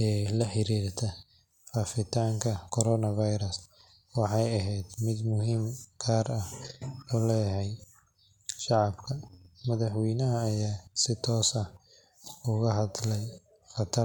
ee la xiriirtay faafitaanka corona virus waxay ahayd mid muhiimad gaar ah u lahayd shacabka. Madaxweynaha ayaa si toos ah uga hadlay khatarta